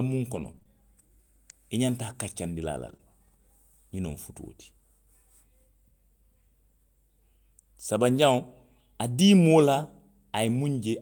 muŋ kono. i xanta a kaccaandi la a la le.ňiŋ noŋ futuo ti. Sabanjaŋo, a dii moo la, a ye muŋ je,